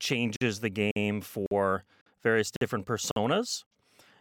changes the game for various different personas.